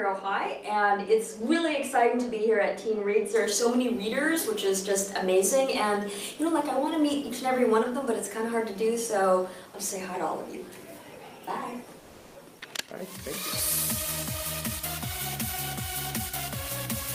High, and it's really exciting to be here at Tweens Read. There are so many readers, which is just amazing, and you know, like I want to meet each and every one of them, but it's kind of hard to do, so I'll just say hi to all of you. Bye. All right, thank you.